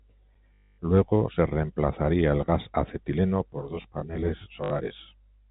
Luego se reemplazaría el gas acetileno por dos paneles solares.